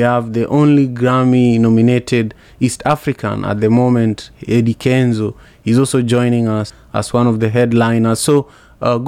have the only Grammy nominated East African at the moment, Eddie Kenzo. He's also joining us as one of the headliners. So uh, go